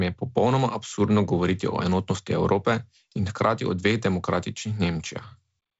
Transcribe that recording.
mi je popolnoma absurdno govoriti o enotnosti Evrope in hkrati o dveh demokratičnih Nemčijah.